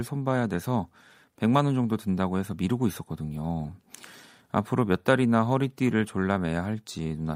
손봐야 돼서 100만 원 정도 든다고 해서 미루고 있었거든요. 앞으로 몇 달이나 허리띠를 졸라매야 할지 눈앞이